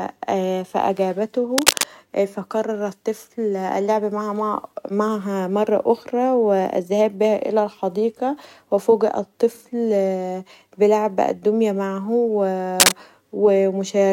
فأجابته فقرر الطفل اللعب معاها مره اخري و الذهاب بها الي الحديقه و فوجئ الطفل بلعب الدوميا معه و